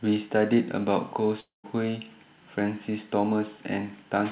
We studied about Khoo Hoe Francis Thomas and Tan